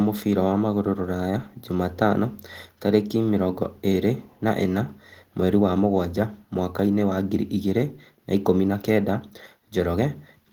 mũbira wa magũrũ Ruraya Jumatano tarĩ ki mĩ rongo ĩ rĩ na ĩ na mweri wa mugwanja mwakainĩ wa ngiri igĩ rĩ na ikũmi na kenda: Njoroge,